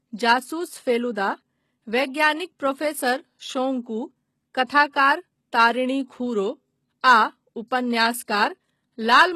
जासूस फेलुदा, वैज्ञानिक प्रोफेसर शौंकू, कथाकार तारिणी खुरो, आ उपन्यासकार